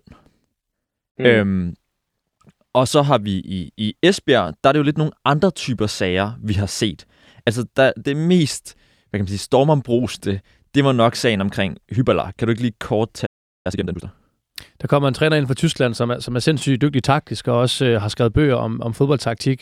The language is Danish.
Mm. Øhm, og så har vi i, i Esbjerg, der er det jo lidt nogle andre typer sager, vi har set. Altså, der, det mest, hvad kan man sige, stormombruste, det var nok sagen omkring Hyperlar. Kan du ikke lige kort tage os igennem den, Buster? Der kommer en træner ind fra Tyskland, som er, som er sindssygt dygtig taktisk, og også øh, har skrevet bøger om, om fodboldtaktik,